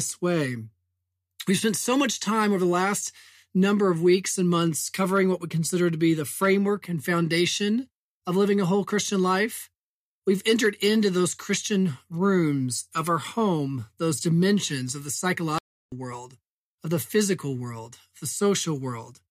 this way. We've spent so much time over the last number of weeks and months covering what we consider to be the framework and foundation of living a whole Christian life. We've entered into those Christian rooms of our home, those dimensions of the psychological world, of the physical world, the social world.